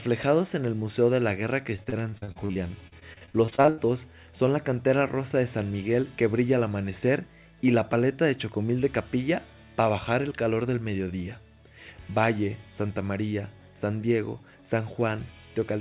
reflejados en el Museo de la Guerra Cristera en San Julián. Los altos son la cantera rosa de San Miguel que brilla al amanecer y la paleta de chocomil de capilla para bajar el calor del mediodía. Valle, Santa María, San Diego, San Juan,